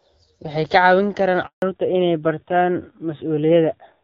Waxay ka caawin karaan carruurta inay bartaan mas'uuliyadda.